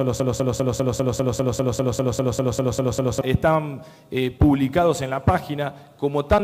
están eh, publicados en la página, como